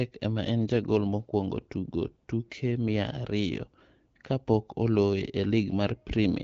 ema en jagol mokwongo tugo tuke mia ariyo ka pok oloye e lig mar primia.